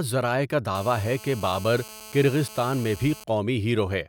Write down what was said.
ذرائع کا دعویٰ ہے کہ بابر کرغزستان میں بھی قومی ہیرو ہے۔